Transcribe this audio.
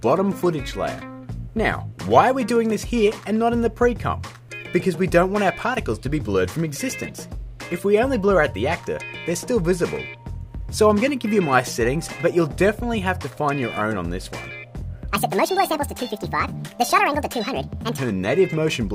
bottom footage layer. Now, why are we doing this here and not in the pre-comp? Because we don't want our particles to be blurred from existence. If we only blur out the actor, they're still visible. So I'm going to give you my settings, but you'll definitely have to find your own on this one. I set the motion blur samples to 255, the shutter angle to 200, and turn native motion